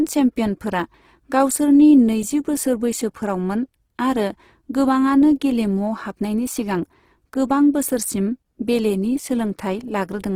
चेम्पियनफोरा गावसोरनि नैजि बोसोर बैसोफोरावमोन, आरो गोबाङानो गेलेमुआव हाबनायनि सिगां गोबां बोसोरसिम बेलेनि सोलोंथाय लाग्रोदोंमोन।